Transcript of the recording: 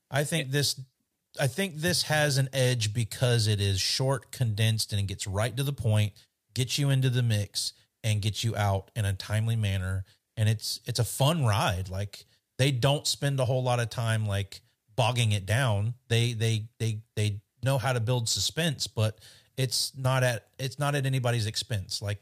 I think it, eh this I think this has an edge because it is short, condensed, and it gets right to the point, gets you into the mix, and gets you out in a timely manner. And it's it's a fun ride. Like they don't spend a whole lot of time like bogging it down. They they they they know how to build suspense, but it's not at it's not at anybody's expense. Like